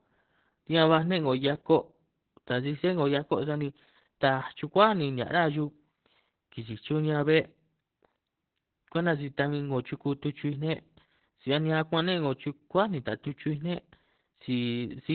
ñan baj ne' 'ngo hiako' ta sisi sé 'ngo hiako' sani taaj chukuáj ni nihia' ruhua xuj kisij xuj riñan be', kwenta si ta huin 'ngo chuku tuchu'huij ne' si a niin akuan' ne' 'ngo chukuá ni ta tuchui'ij ne', si si